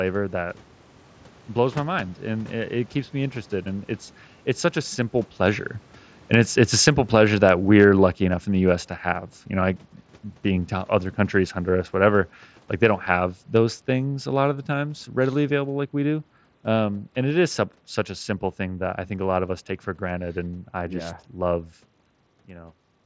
flavor that blows my mind and it, it keeps me interested and it's it's such a simple pleasure. And it's it's a simple pleasure that we're lucky enough in the US to have. You know, like being to other countries, Honduras, whatever, like they don't have those things a lot of the times readily available like we do. Um, and it is sub- such a simple thing that I think a lot of us take for granted, and I just yeah. love, you know,